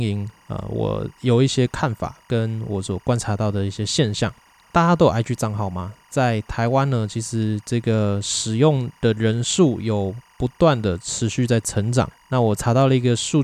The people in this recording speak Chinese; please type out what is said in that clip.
营啊，我有一些看法，跟我所观察到的一些现象。大家都有 IG 账号吗？在台湾呢，其实这个使用的人数有不断的持续在成长。那我查到了一个数